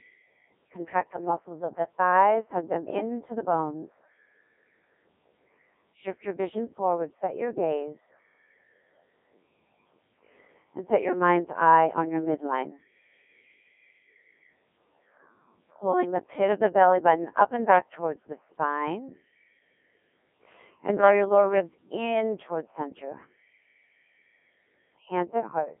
Contract the muscles of the thighs, hug them into the bones. Shift your vision forward, set your gaze, and set your mind's eye on your midline. Pulling the pit of the belly button up and back towards the spine, and draw your lower ribs in towards center. Hands at heart.